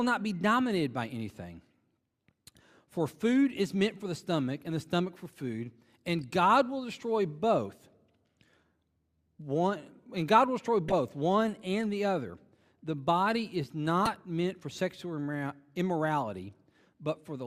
not be dominated by anything. For food is meant for the stomach, and the stomach for food, and God will destroy both. One, and God will destroy both, one and the other. The body is not meant for sexual immorality but for the